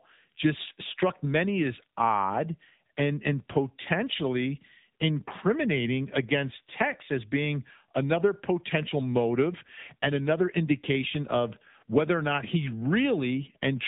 just struck many as odd and, and potentially incriminating against Tex as being another potential motive and another indication of whether or not he really and